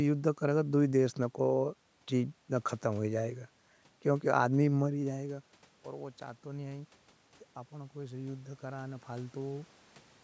है। क्योंकि आदमी मरी जाएगा और वो चाहतो नहीं है। कि अपने कोई से युद्ध कराना फाल्तू,